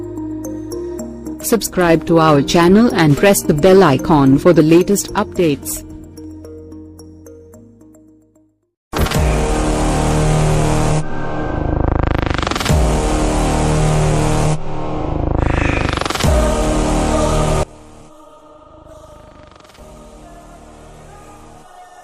Subscribe to our channel and press the bell icon for the latest updates.